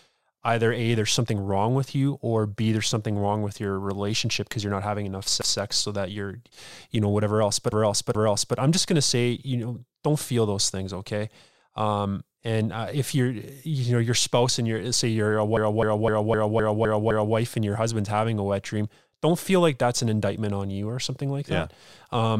either a there's something wrong with you or b there's something wrong with your relationship because you're not having enough sex so that you're you know whatever else but i'm just going to say you know don't feel those things okay um, and uh, if you're you know your spouse and your say your wife and your husband's having a wet dream don't feel like that's an indictment on you or something like that. Yeah.